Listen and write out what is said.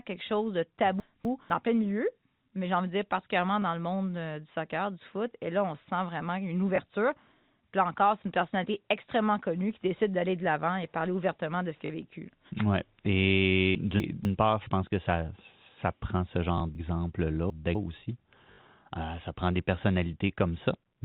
quelque chose de tabou dans plein milieu, mais j'ai envie de dire particulièrement dans le monde euh, du soccer, du foot. Et là, on sent vraiment une ouverture. Puis encore, c'est une personnalité extrêmement connue qui décide d'aller de l'avant et parler ouvertement de ce qu'elle a vécu. Oui. Et d'une part, je pense que ça, ça prend ce genre d'exemple-là aussi. Euh, ça prend des personnalités comme ça,